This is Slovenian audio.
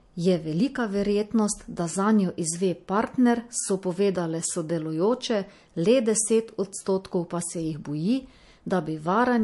je velika verjetnost, da zanjo izve partner, so povedale sodelujoče, le deset odstotkov pa se jih boji, da bi varanje